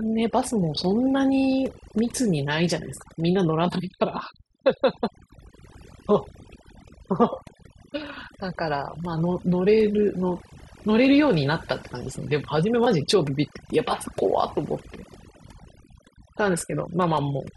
ね、バスもそんなに密にないじゃないですか。みんな乗らないから。だから、まあの、乗れる、の、乗れるようになったって感じですね。でも、初めマジ超ビビって、いや、バス怖っと思ってたんですけど、まあまあ、も